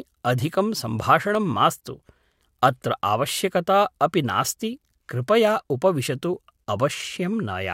अधिकं सम्भाषणं मास्तु अत्र आवश्यकता अपि नास्ति कृपया उपविशतु अवश्यं नयामि